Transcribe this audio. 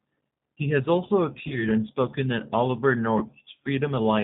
He has also appeared and spoken at Oliver North's "Freedom Alliance"